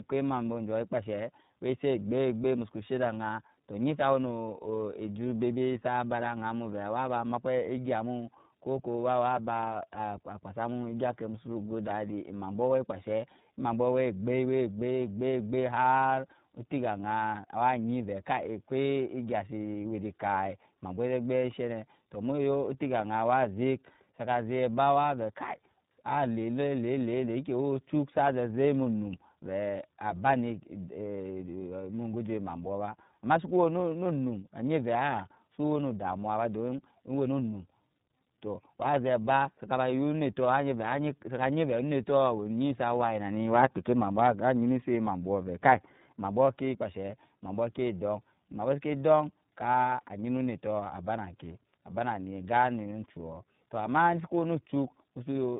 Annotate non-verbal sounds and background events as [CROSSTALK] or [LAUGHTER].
eko emambwo njɔɔ ekpa enshee a set egbei gbei musu ku she eda aŋa tɔ onyi sa we nuu [HESITATION] a ba maku egya mu kɔ kuwa [HESITATION] wa ba a kpasa mu egya oŋke musu si go dadi emambwo we kpa ensheɛ emambwo we gbei we gbei we gbei we gbei har otiga aŋa wa nyi vɛɛ kai akwai egya si we ede ekai emambwos wei egbi enshu ne tɔ mu yu otiga aŋaa wa zek saka zek ba wa vɛ kai wa lee ee lee lee lee de ike owe ocuk sa zek nu onum vɛɛ a aba ende [HESITATION] nu nlgu ju emambwoɔ ba amma suku we nu onum anyi vɛ a a su we nu samuwa ba don owe nu onum tɔ wa zɛ ba saka ba yu oniytɔ anyi vɛ [HESITATION] saka nyi vɛɛ onitɔɔ awe onyi sa waye nani wa teke [HESITATION] a nyina ensok emambwos vɛ kai emambwo ke ekpa ensheɛ emambwos ke dɔɲ amambwos seke doŋ kaa nyina onits aba [HESITATION] aba na ni a gan ayet encuɔ tɔ amma suku owe nu juk